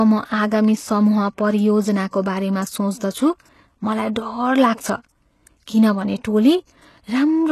म आगामी समूह परियोजनाको बारेमा सोच्दछु मलाई डर लाग्छ किनभने टोली राम्रोसँग